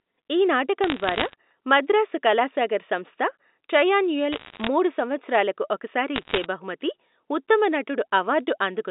ఈ నాటకం ద్వారా మద్రాసు కళాసాగర్ సంస్థ ట్రైయాన్యుయల్ మూడు సంవత్సరాలకు ఒకసారి ఇచ్చే బహుమతి ఉత్తమ నటుడు అవార్డు